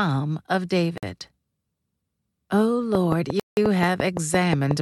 psalm of David. O Lord, you have examined